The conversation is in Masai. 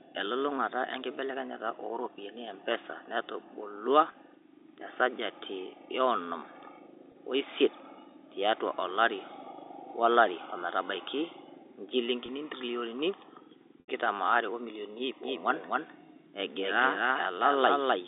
enkilulung'a enkibelekenya o ropiyiani e M-Pesa netubulua te sajati e onom o isiet tiatu olari o lari ometabaiki injilingi intirioni tikitam are o milioni iip onguan, egira elalai